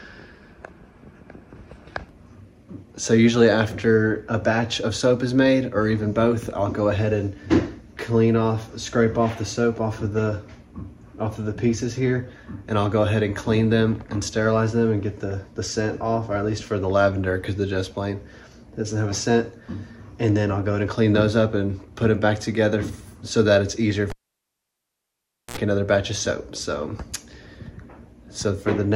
So usually after a batch of soap is made or even both, I'll go ahead and clean off, scrape off the soap off of the off of the pieces here and I'll go ahead and clean them and sterilize them and get the, the scent off or at least for the lavender because the Just Plain doesn't have a scent. And then I'll go ahead and clean those up and put it back together so that it's easier for another batch of soap. So, so for the